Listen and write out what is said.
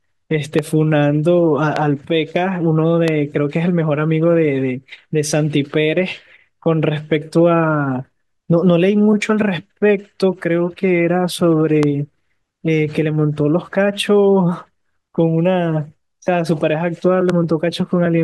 este, funando a- al Pecas, uno de, creo que es el mejor amigo de, de, de Santi Pérez, con respecto a... No, no leí mucho al respecto, creo que era sobre eh, que le montó los cachos con una... O sea, su pareja actual le montó cachos con alguien